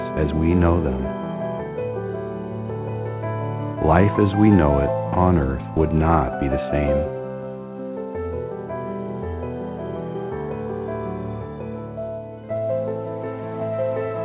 as we know them. Life as we know it on Earth would not be the same.